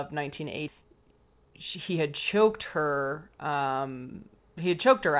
1982, she, he had choked her. Um, he had choked her